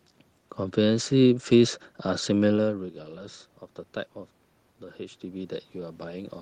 conveyance fees are similar regardless of the type of the H D B that you are buying or selling